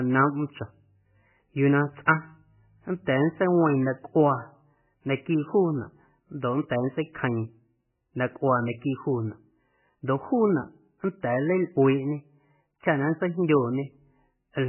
nntseicanoomꞌm chom yuu na tsꞌaⁿ nnda̱a̱ ntseiweeⁿ na cꞌuaa naquiiꞌ juunaꞌ ndoꞌ nnda̱a̱ nntseicjeeⁿ na cꞌuaa naquiiꞌ juunaꞌ ndoꞌ juunaꞌ nnda̱a̱ nleilꞌueeꞌñê chaꞌ na nntseijndyooñê